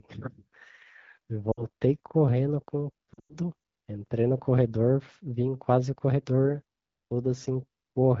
Eu voltei correndo com tudo, entrei no corredor, vim quase o corredor todo assim,